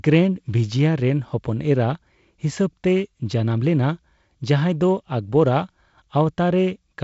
grand ᱵᱷᱤᱡᱤᱭᱟ ᱨᱮᱱ ᱦᱚᱯᱚᱱ ᱮᱨᱟ ᱦᱤᱥᱟᱹᱵᱽᱛᱮᱭ ᱡᱟᱱᱟᱢ ᱞᱮᱱᱟ, ᱡᱟᱦᱟᱸᱭ ᱫᱚ ᱟᱠᱵᱚᱨ ᱟᱜ ᱟᱣᱛᱟᱨᱮᱭ